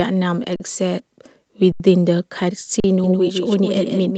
Vietnam except within the casinos which only admit